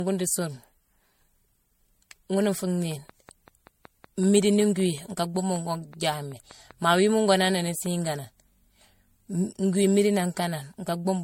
dii suune, ghuna nfuu nhééyine. Mmiidine nii ngwii, nka bhuumma ngo jaanghmi. Maa wiima ngo naanani siiganane, n- n- ngwii miidine nangh kanane, nka bhuumbu